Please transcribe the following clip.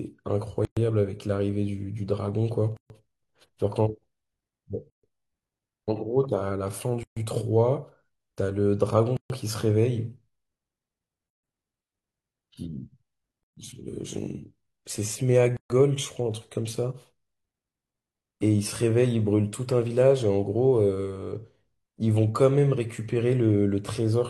incroyable avec l'arrivée du, du dragon, quoi. Genre quand... En gros, t'as la fin du trois t'as le dragon qui se réveille. Je- je- C'est Sméagol, je crois, un truc comme ça. Et ils se réveillent, ils brûlent tout un village, et en gros, euh, ils vont quand même récupérer le, le trésor